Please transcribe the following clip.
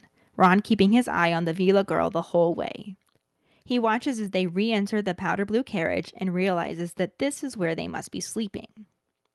Ron keeping his eye on the Veela girl the whole way. He watches as they re enter the powder blue carriage and realizes that this is where they must be sleeping.